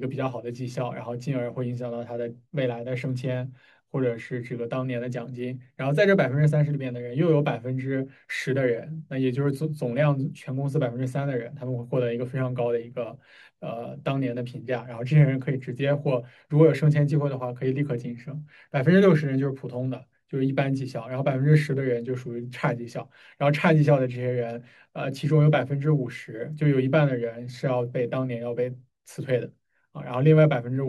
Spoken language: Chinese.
个比较好的绩效，然后进而会影响到他的未来的升迁，或者是这个当年的奖金。然后在这百分之三十里面的人，又有百分之十的人，那也就是总总量全公司百分之三的人，他们会获得一个非常高的一个呃当年的评价，然后这些人可以直接或如果有升迁机会的话，可以立刻晋升。百分之六十人就是普通的，就是一般绩效，然后百分之十的人就属于差绩效，然后差绩效的这些人，呃，其中有百分之五十，就有一半的人是要被当年要被辞退的啊，然后另外百分之五